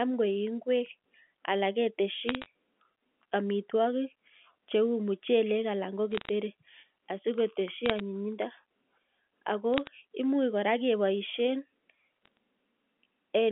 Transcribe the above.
koik ing'wek alan keteshi amitwokik cheuu muchelek alan ko kiteri asikotesyi anyinyindo ak ko imuch kora keboishen en